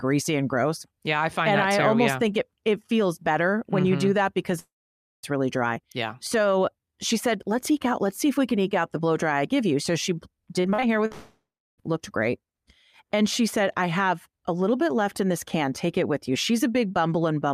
greasy and gross. Yeah, I find and I too, almost yeah. think it it feels better when mm-hmm. you do mm-hmm. that because really dry. Yeah. So she said, "Let's eke out. Let's see if we can eke out the blow dry I give you." So she did my hair with Looked great. And she said, "I have a little bit left in this can. Take it with you." She's a big Bumble and